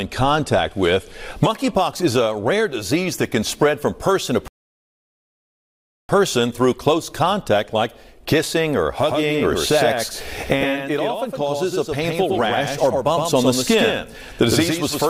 in contact with. Monkeypox is a rare disease that can spread from person to person through close contact, like kissing or hugging or sex, and it often causes a painful rash or bumps on the skin. The disease was